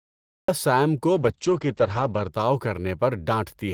سام کو بچوں کی طرح برتاؤ کرنے پر ڈانٹتی